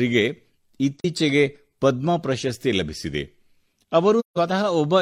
ಅವರಿಗೆ ಇತ್ತೀಚೆಗೆ ಪದ್ಮ ಪ್ರಶಸ್ತಿ ಲಭಿಸಿದೆ ಅವರು ಸ್ವತಃ ಒಬ್ಬ